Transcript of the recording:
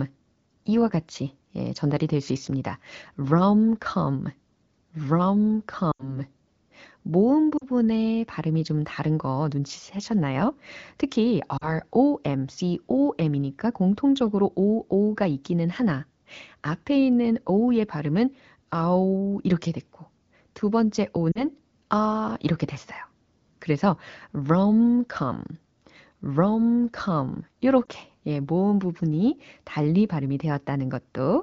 이와 같이 예, 전달이 될 수 있습니다. rom-com, rom-com 모음 부분의 발음이 좀 다른 거 눈치채셨나요? 특히 ROM, COM이니까 공통적으로 OO가 있기는 하나. 앞에 있는 O의 발음은 아오 이렇게 됐고 두 번째 O는 아, 이렇게 됐어요. 그래서 rom-com, rom-com, 요렇게, 예, 모음 부분이 달리 발음이 되었다는 것도,